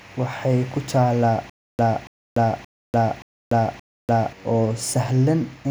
waxay ku taallaa oo sahlan